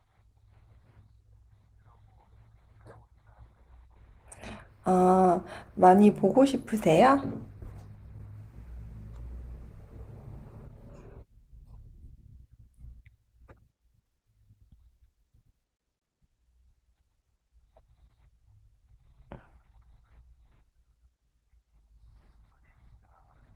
아, 많이 보고 싶으세요?